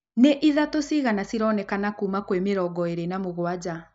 nĩithatũ cigana cironekana kuuma kwĩmĩrongo ĩrĩi na mũgwanja